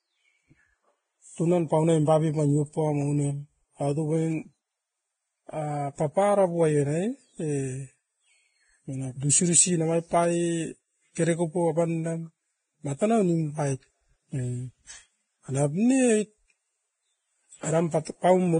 tunan paunoim babiup manip poam aunem aito koan a taparap oire e na dusurisi nanga oit parae kerekopo apaundan matanai nimpait. Manap ne oit, eram tatukau